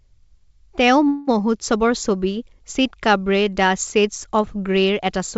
তেওঁ মহোৎসৱৰ ছবি চিটকাব্ৰে দ্য শ্বেডছ্ অফ গ্ৰে'ৰ এটা